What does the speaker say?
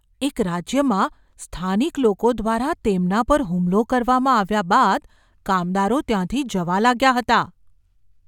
એક રાજ્યમાં સ્થાનિક લોકો દ્વારા તેમના પર હુમલો કરવામાં આવ્યા બાદ કામદારો ત્યાંથી જવા લાગ્યા હતા.